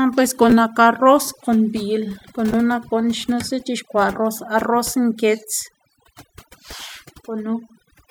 ah pues guꞌn nak arroz kon biꞌl gunu nak guꞌn xnusa c̲h̲ixkwaꞌ, arroz, arroz nkits gunu.